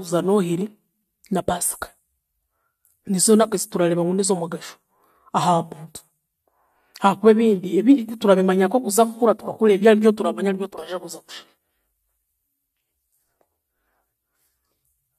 Noohiri na Paasika, nizo naku eziturareeba ngu n'ez'omugasho aha muntu. Haakuba ebindi, ebindi titurabimanya nk'okuza kukura, tukakura ebyo aribyo turamanya turajaguza kusha.